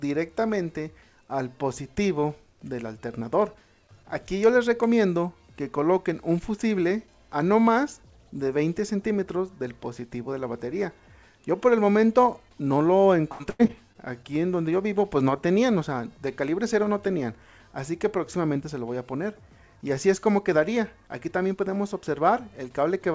directamente al positivo del alternador. Aquí yo les recomiendo que coloquen un fusible a no más de 20 centímetros del positivo de la batería. Yo por el momento no lo encontré. Aquí en donde yo vivo, pues no tenían, o sea, de calibre cero no tenían. Así que próximamente se lo voy a poner. Y así es como quedaría. Aquí también podemos observar el cable que